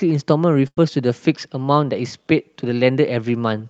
instalment refers to the fixed amount that is paid to the lender every month